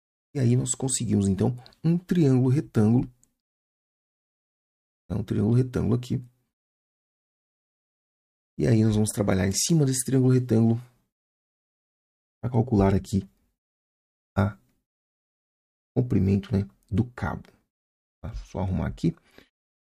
E aí nós conseguimos, então, um triângulo retângulo. Então, um triângulo retângulo aqui. E aí nós vamos trabalhar em cima desse triângulo retângulo para calcular aqui a comprimento né, do cabo. Tá? Só arrumar aqui.